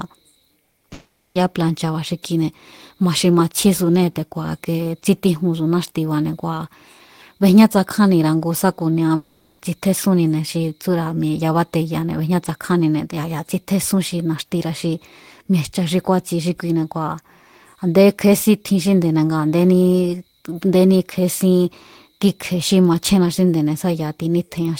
plancha̱ba̱ xi kine̱ ma xi matsjíesunée̱ te̱ku̱a̱ kee tsítíjunsu náxtiba̱ne̱ te̱ku̱a̱, béjñá tsakjánnira̱ ngu sá ku̱nia tsitjésúnnine̱ xi tsúra̱ mi̱e̱ yabáteya̱ne̱ bejñá tsakjánnine̱ a̱ ya̱ tsítjésún xi naxtira̱ xi mi̱e̱jcha xí kúátsie xí kuine̱ kua̱ a̱ndé íkje̱esín tjin xínde̱ne̱ nga a̱ndéní, ndéní kje̱ésín, kíkje̱e xí achjénna xinde̱ne̱ sá ya̱ tinítjeña